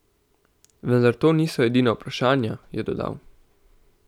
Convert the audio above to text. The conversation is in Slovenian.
Vendar to niso edina vprašanja, je dodal.